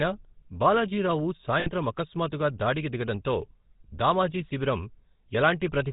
బాలాజీ రావు సాయంత్రం అకస్మాత్తుగా దాడికి దిగడంతో దామాజీ శిబిరం ఎలాంటి